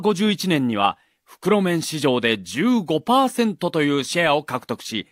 51年には、袋麺市場で15%というシェアを獲得し、